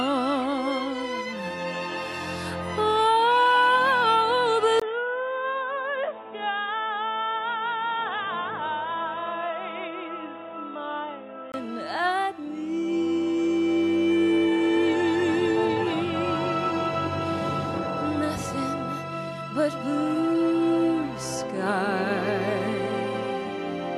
blue skies